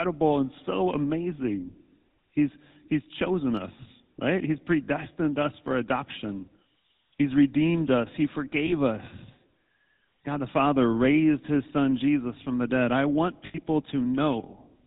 incredible and so amazing. He's, he's chosen us, right? He's predestined us for adoption. He's redeemed us. He forgave us. God the Father raised his son Jesus from the dead. I want people to know